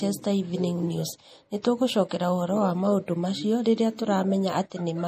Manchester Evening News) Nĩ tũgũgũcokeria ũhoro wa maũndũ macio rĩrĩa tũramenya atĩ nĩ ma